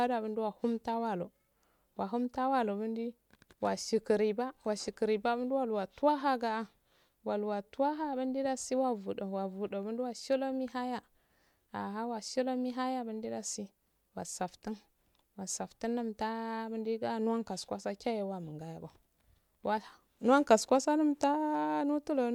da mulduwa tahadi ohum ta walo mundu washeki roba washikun riba mundu duwa ttaha waluwa ttuwaha mundu dasi wabudo wabudo munduwa shimoli haya ah hahya shimoli yaha dohdasi wosafttun wosafttun nonttah mundi adu kasuwangi muhun kasugu numttadah